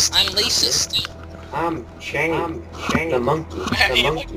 I'm Lisa I'm Chang, the monkey.